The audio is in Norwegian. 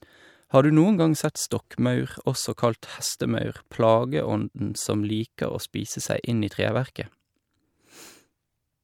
Har du noen gang sett stokkmaur, også kalt hestemaur, plageånden som liker å spise seg inn i treverket?